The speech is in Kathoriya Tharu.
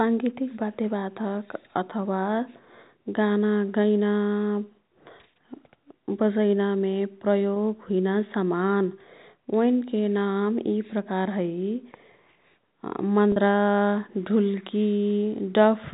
सांगतिक बाध्यबाधक अथवा गाना गैना बजैनामे प्रयोग हुइना समान ओईनके नाम यी प्रकार है मन्द्रा, ढुल्की,